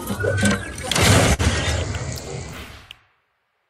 Thank you.